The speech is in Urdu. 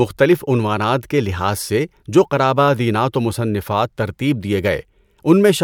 مختلف عنوانات کے لحاظ سے جو قرابادینات و مصنَّفات ترتیب دیے گئے، اُن میں